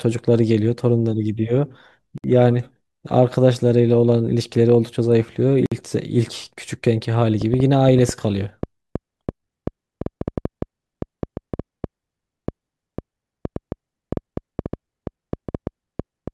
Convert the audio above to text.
çocukları geliyor, torunları gidiyor. Yani Arkadaşlarıyla olan ilişkileri oldukça zayıflıyor. İlk, ilk küçükkenki hali gibi yine ailesi kalıyor.